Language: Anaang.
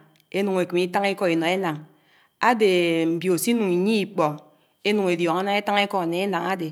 énuñ íkémé ítáñ íkó ínó énáñ, ádééé mbíò sínuñ íyíé íkpóñ énuñ éríóñó náhâ étáñ íkó nné énáñ ádé,